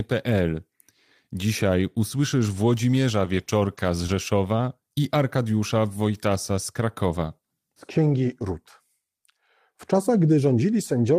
Dzisiaj usłyszysz Włodzimierza Wieczorka z Rzeszowa i Arkadiusza Wojtasa z Krakowa. Z księgi Rut. W czasach, gdy rządzili sędziowie,